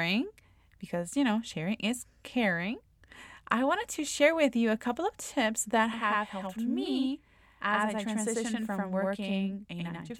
because you know, sharing is caring, I wanted to share with you a couple of tips that have helped me as I transitioned from working a 9 to